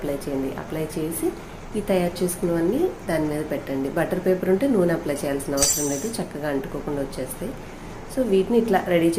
apply చేయండి apply చేసి ఈ తయారు చేసుకున్నవన్నీ దాని మీద పెట్టండి బటర్ పేపర్ ఉంటే నూనె అప్లై చేయాల్సిన అవసరం లేదు చక్కగా అంటుకోకుండా వచ్చేస్తాయి సో వీటిని ఇట్లా రెడీ